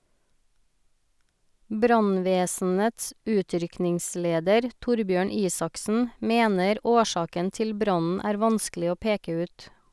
Brannvesenets utrykningsleder Torbjørn Isaksen mener årsaken til brannen er vanskelig å peke ut.